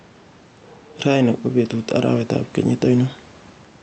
raini ko betut arawet ab kenyit ainon